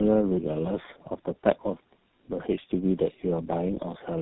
regardless of the type of the H D B that you are buying or selling